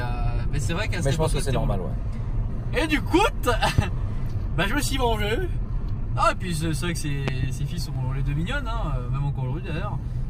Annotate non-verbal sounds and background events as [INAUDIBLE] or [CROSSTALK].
a... mais c'est vrai qu'à Mais je pense que c'est normal, ouais. Et du coup, [LAUGHS] bah, je me suis vengé. Ah, et puis c'est vrai que ses, fils filles sont les deux mignonnes, hein, euh, même encore aujourd'hui d'ailleurs.